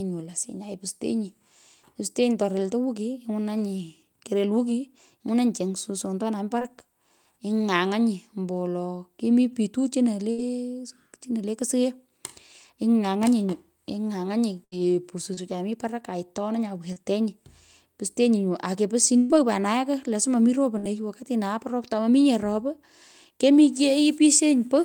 nyu losiny aipustenyi. Torelto wiki ingwonany kerel wiki nywonanyi, cheng suswondondi, ing'any’anyi, omowolo, kimi pitu chino le kesuwee, ing’any’anyi nyu, ing’any’onyi kupuch suswecha mi parak aitoananyi aiwirtenyi, pusteny. nyu. ake pusyini, pogh panae ko, lasma mi roponoi wakati, nae po rop. Tomominye rop, kemi. ipusyinyi pogh